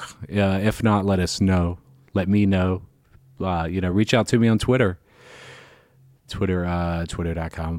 if not, let us know. Let me know. Uh, you know, reach out to me on Twitter. Twitter, uh, twitter.com